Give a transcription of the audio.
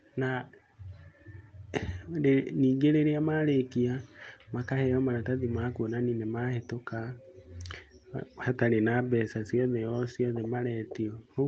na ningĩ rĩrĩa marĩkia makaheo maratathi ma kũonania nĩ mahĩtũka hatarĩ na mbeca o ciothe maretio,